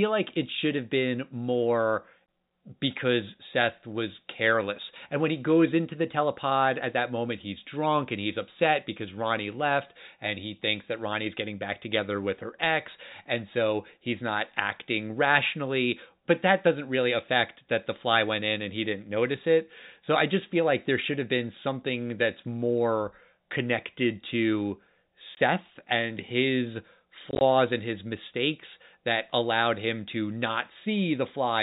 like it should have been more because Seth was careless. And when he goes into the telepod at that moment, he's drunk and he's upset because Ronnie left and he thinks that Ronnie's getting back together with her ex. And so he's not acting rationally but that doesn't really affect that the fly went in and he didn't notice it. So I just feel like there should have been something that's more connected to Seth and his flaws and his mistakes that allowed him to not see the fly